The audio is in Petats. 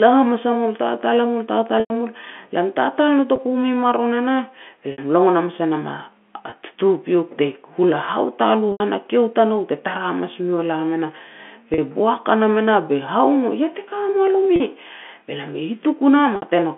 hamas a mul tatal a mul, tatal mul, lam e tatal notoku mui maron e nah, be lam longon hamas e nam a tutupiok te hula hau tal u han a kiu tanou, te tara hamas miu elam e nah. Be boak a nam e nah, be boak a nam e nah be hau no, "Ia te ka mua lomi." Be lam e hituk u nam hat e nouk